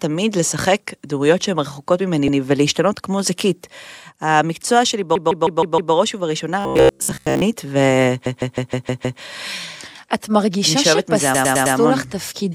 תמיד לשחק דמויות שהן רחוקות ממני ולהשתנות כמו זיקית. המקצוע שלי בראש ובראשונה הוא להיות שחקנית ו... את מרגישה שפסלו לך תפקידים